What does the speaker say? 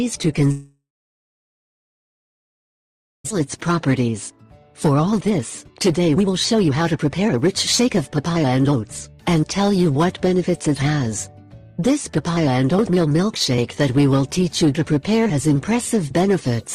ways to consume its properties. For all this, today we will show you how to prepare a rich shake of papaya and oats, and tell you what benefits it has. This papaya and oatmeal milkshake that we will teach you to prepare has impressive benefits.